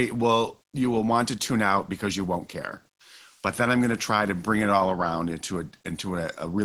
will you will want to tune out because you won't care but then I'm going to try to bring it all around into a into a, a